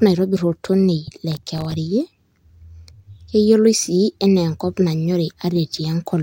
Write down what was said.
naitobirr oltoniei lekewarie keyioloi sii enaa enkop nanyori ata etii enkolong'.